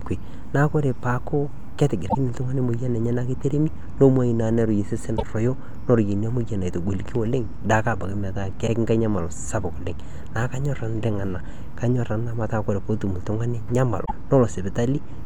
pii neeku ore pee eeku ketigirakine oltung'ani emoyian enye neeku itu eremi nemuoyu naa nitoki osesen arruoyo nitoki ina moyian aitagoliki oleng' naa ake abaiki metaa keyaki enkai nyamal sapuk oleng' naa kanyorr nanu kanyorr ena metaa kore enetum oltung'ani nyamal yawa sipitali